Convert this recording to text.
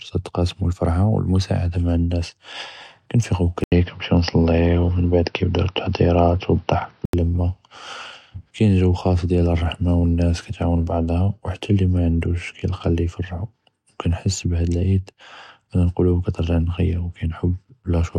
כִּנְתַקַּאסְמוּ אלפַרְחָה ו אלמֻסַעַדָה מַע אלנּאס, כִּנפִיקו פִי אלעִיד ו כִּנמשִיו נִצְלִיו, כִּיבְדָאוּ אלאוּקַאת דִיאל אלוּד ו אלרַחְמָה, ו חָתָה לי מֻעַנדּוּש כִּילְקָא אללי יִפרַחו, ו כִּנחַס בּאללי חַדּ אלעִיד כִּילְקָא אללי יְעִירו, קַאין חֻבּ בְּלָא